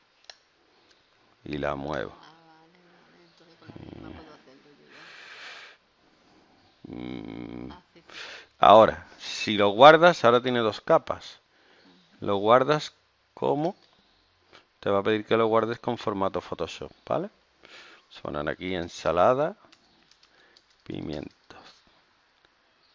y la muevo. Mm. Ah, ahora, si lo guardas, ahora tiene dos capas. Lo guardas como... Te va a pedir que lo guardes con formato Photoshop, ¿vale? Sonan aquí ensalada, pimientos.